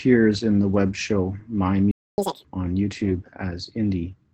appears in the webshow "MyMusic" on YouTube as Indie.